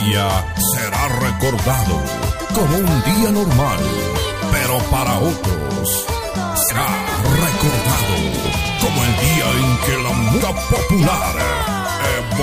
día será recordado como un día normal, pero para otros será recordado como el día en que la música popular